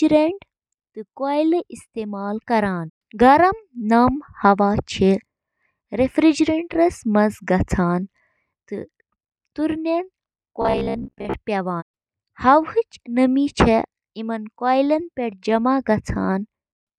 استعمال چھِ